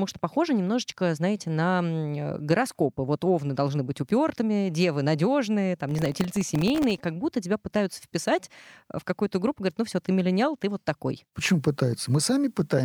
что похоже немножечко, знаете, на гороскопы. Вот овны должны быть упертыми, девы надежные, там, не знаю, тельцы семейные, как будто тебя пытаются вписать в какую-то группу, говорят, ну все, ты миллениал, ты вот такой. Почему пытаются? Мы сами пытаемся.